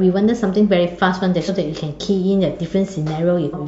we wanted something very fast [one] that that you can key in at different scenario you out with